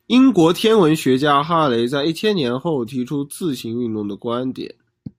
英国天文学家哈雷在一千年后提出自行运动的观点。